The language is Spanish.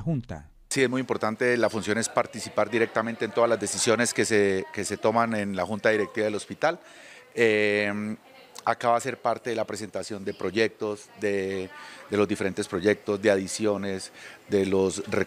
Junta. Sí, es muy importante. La función es participar directamente en todas las decisiones que se, toman en la Junta Directiva del Hospital. Eh, Acaba a ser parte de la presentación de proyectos, de, los diferentes proyectos, de adiciones, de los